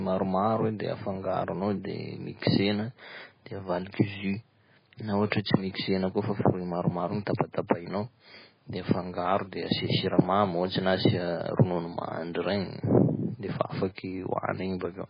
maromaro i de afangaronao de mixena, de avaliky jus, na ohatry hoe tsy mixena koa fa fruit maromaro no tapatapainao, de afangaro de asia siramamy ohatsy na asia ronono mandry regny de fa afaky hoany igny bakeo.